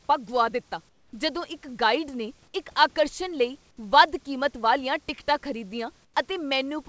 ਆਪਾ ਗੁਆ ਦਿੱਤਾ ਜਦੋਂ ਇੱਕ ਗਾਈਡ ਨੇ ਇੱਕ ਆਕਰਸ਼ਣ ਲਈ ਵੱਧ ਕੀਮਤ ਵਾਲੀਆਂ ਟਿਕਟਾਂ ਖ਼ਰੀਦੀਆਂ ਅਤੇ ਮੈਨੂੰ